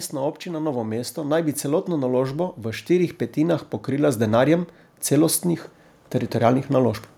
Mestna občina Novo mesto naj bi celotno naložbo v štirih petinah pokrila z denarjem celostnih teritorialnih naložb.